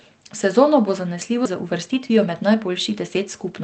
Sezono bo zanesljivo z uvrstitvijo med najboljših deset skupno.